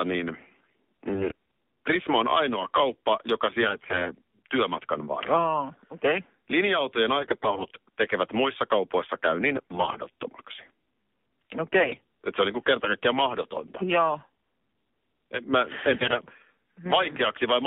niin, mm, Prisma on ainoa kauppa, joka sijaitsee työmatkan varrella. Oh, Okay. Linja-autojen aikataulut tekevät muissa kaupoissa käynnin mahdottomaksi. Okei. Okay. se on niin kuin kerta kaikkiaan mahdotonta. Joo. En, mä en tiedä hmm. vaikeaksi vai